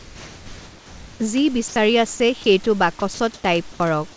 যি বিচাৰি আছে সেইটো বাকচত টাইপ কৰক।